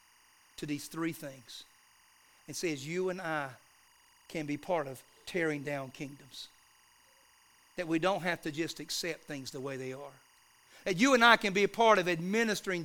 to these three things and says, You and I can be part of tearing down kingdoms, that we don't have to just accept things the way they are, that you and I can be a part of administering